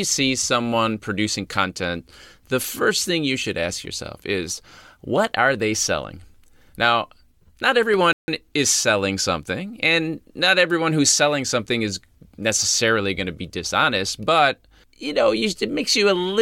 see someone producing content, the first thing you should ask yourself is, what are they selling? Now, not everyone is selling something, and not everyone who's selling something is necessarily going to be dishonest, but you know, it makes you a little